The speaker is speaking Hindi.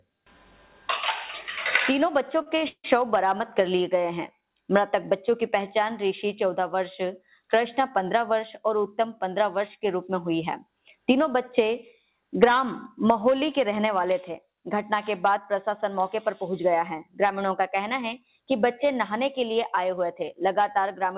तीनों बच्चों के शव बरामद कर लिए गए हैं मृतक बच्चों की पहचान ऋषि चौदह वर्ष कृष्णा पंद्रह वर्ष और उत्तम पंद्रह वर्ष के रूप में हुई है तीनों बच्चे ग्राम महोली के रहने वाले थे घटना के बाद प्रशासन मौके पर पहुंच गया है ग्रामीणों का कहना है कि बच्चे नहाने के लिए आए हुए थे लगातार ग्रामीणों